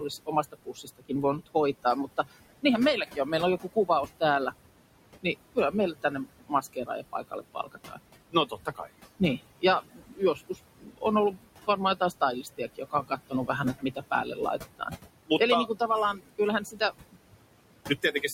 olisi omasta pussistakin voinut hoitaa, mutta niinhän meilläkin on. Meillä on joku kuvaus täällä, niin kyllä meillä tänne maskeeraaja paikalle palkataan. No totta kai. Niin, ja joskus on ollut varmaan jotain stylistiakin, joka on katsonut vähän, että mitä päälle laitetaan. Mutta... Eli niin kuin tavallaan kyllähän sitä... Nyt tietenkin